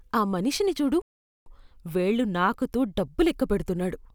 ఆ మనిషిని చూడు. వేళ్లు నాకుతూ డబ్బు లెక్కపెడుతున్నాడు.